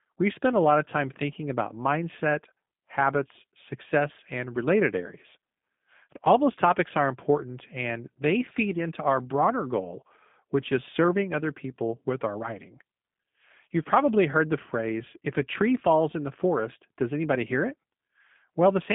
We spend a lot of time thinking about mindset, habits, success, and related areas. All those topics are important and they feed into our broader goal, which is serving other people with our writing. You've probably heard the phrase, if a tree falls in the forest, does anybody hear it? Well, the same